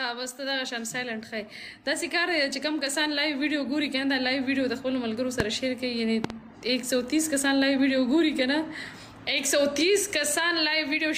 خا واست دا شم سایلنت خای دا سکار چې کم کسان لایو ویډیو ګوري کنه لایو ویډیو د خپل ملګرو سره شیر کوي یعنی 130 کسان لایو ویډیو ګوري کنه 130 کسان لایو ویډیو